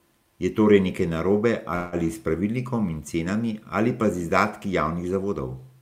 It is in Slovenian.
je torej nekaj narobe ali s pravilnikom in cenami ali pa z izdatki javnih zavodov.